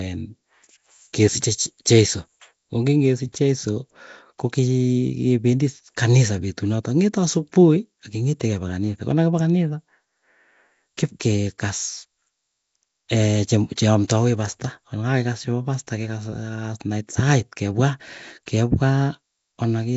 en kesiche cheiso. Ko ngingesich cheiso kokii, kependii kanisa petuu notok, ing'ete asubuhi akeng'etie kepe kanisa. Konakipe kanisa kipkekass cheamdawech pastor, angyekakekass chepo pastor, kekaas nait sait kepwaa. Kepwaa ko